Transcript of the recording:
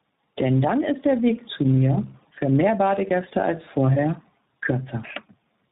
Denn dann ist der Weg zu mir für mehr Badegäste als vorher kürzer.